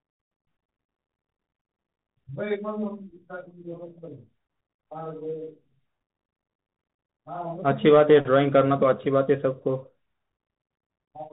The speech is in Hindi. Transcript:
हाँ अच्छी बात है ड्राइंग करना तो अच्छी बात है सबको